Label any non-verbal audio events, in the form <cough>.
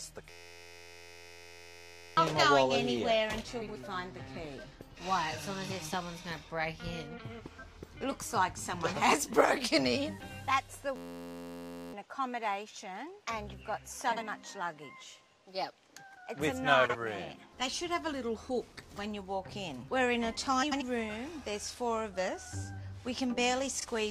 the not going anywhere here. until we find the key. Why? It's not as if someone's going to break in. Looks like someone <laughs> has broken in. That's the in accommodation and you've got so much luggage. Yep. It's with no room. They should have a little hook when you walk in. We're in a tiny room, there's four of us. We can barely squeeze